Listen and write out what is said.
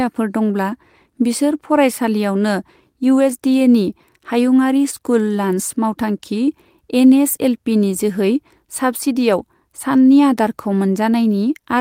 खुदियाफोर दंब्ला, बिसोर फरायसालियावनो इउएसडीएनि हायुङारि स्कुल लान्च मावथांखि एनएसएलपीनि जोहै साब्सिडीआव साननि आदारखौ मोनजानायनि